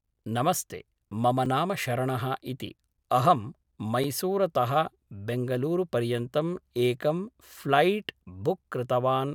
नमस्ते मम नाम शरणः इति अहं मैसूर् तः बेङ्गलूरुपर्यन्तम् एकं फ्लैट् बुक् कृतवान्